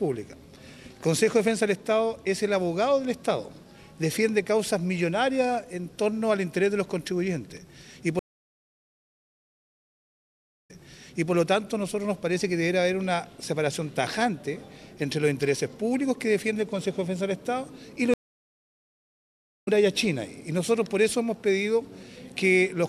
pública. El Consejo de Defensa del Estado es el abogado del Estado, defiende causas millonarias en torno al interés de los contribuyentes y por lo tanto a nosotros nos parece que debería haber una separación tajante entre los intereses públicos que defiende el Consejo de Defensa del Estado y los muralla china. Y nosotros por eso hemos pedido que los